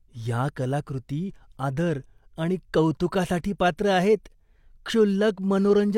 या कलाकृती आदर आणि कौतुकासाठी पात्र आहेत, क्षुल्लक मनोरंजन